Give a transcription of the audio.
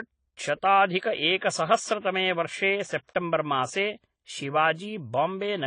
एकसप्तत्यधिकषड्शताधिकएकसहस्रतमे वर्षे सेप्टेम्बर्मासे शिवाजी बाम्बे